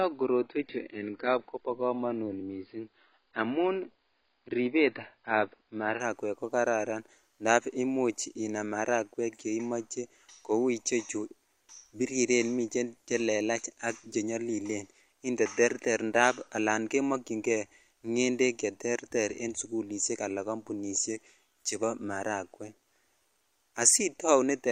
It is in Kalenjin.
korotwechu an kaa kobo komonut missing amun ripet ab maragwek ko kararan indap imuch inam marakwek cheimoche kou chu biriren miten che lelach ak chenyolilen ak indee terter indap kimokyin kei ngetek cheterter en sukulishek chebo marangek asitau niton